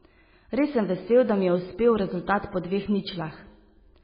Res sem vesel, da mi je uspel rezultat po dveh ničlah.